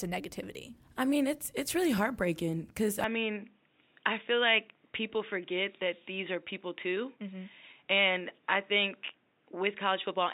and negativity? I mean, it's it's really heartbreaking because I mean, I feel like people forget that these are people too, mm-hmm. and I think with college football